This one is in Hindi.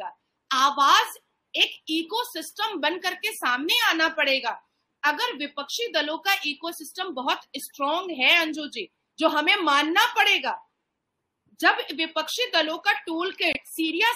आवाज एक इकोसिस्टम बन करके सामने आना पड़ेगा अगर विपक्षी दलों का इकोसिस्टम बहुत स्ट्रॉन्ग है अंजू जी जो हमें मानना पड़ेगा जब विपक्षी दलों का टूल किट सीरिया